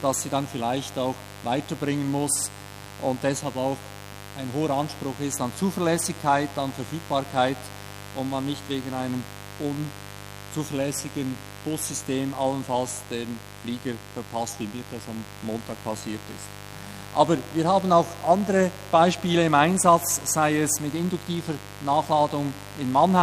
das sie dann vielleicht auch weiterbringen muss und deshalb auch ein hoher Anspruch ist an Zuverlässigkeit, an Verfügbarkeit und man nicht wegen einem unzuverlässigen Bussystem allenfalls den Flieger verpasst, wie mir das am Montag passiert ist. Aber wir haben auch andere Beispiele im Einsatz, sei es mit induktiver Nachladung in Mannheim,